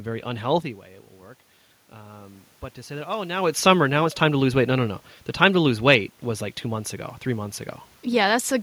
very unhealthy way, it will work. Um, but to say that oh now it's summer, now it's time to lose weight. No, no, no. The time to lose weight was like two months ago, three months ago. Yeah, that's a